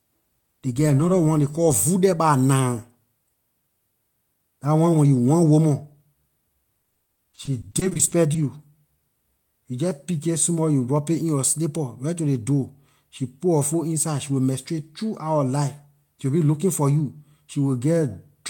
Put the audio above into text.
they geh another call vudehbahnaah, dah one when you want woman, she disrespect you, you jeh pick it small, you rob it in her slipper right to ley door she put her foot inside she will menstruate throughout her life, she will be looking for you she will geh